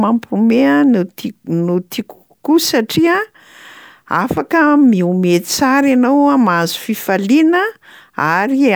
mampiomehy a no ti- no tiako kokoa satria afaka mihomehy tsara ianao, mahazo fifaliana ary